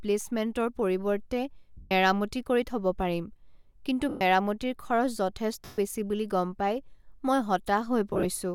ৰিপ্লে'চমেণ্টৰ পৰিৱৰ্তে মেৰামতি কৰি থব পাৰিম, কিন্তু মেৰামতিৰ খৰচ যথেষ্ট বেছি বুলি গম পাই মই হতাশ হৈ পৰিছো।